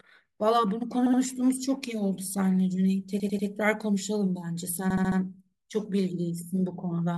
Valla bunu konuştuğumuz çok iyi oldu seninle Cüneyt. Tekrar konuşalım bence. Sen çok bilgilisin bu konuda.